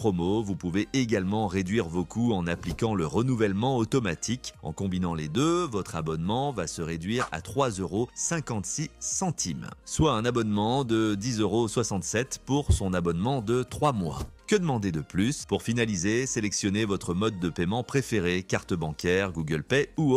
promo, vous pouvez également réduire vos coûts en appliquant le renouvellement automatique en combinant les votre abonnement va se réduire à 3,56 centimes, soit un abonnement de 10,67 pour son abonnement de 3 mois. Que demander de plus Pour finaliser, sélectionnez votre mode de paiement préféré, carte bancaire, Google Pay ou